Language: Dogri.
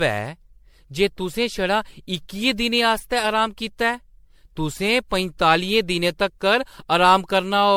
ऐ जे तुसें छड़ा इक्कियें दिनें आस्तै आराम कीता ऐ? तुसें पंजतालियें दिनें तगर अराम करना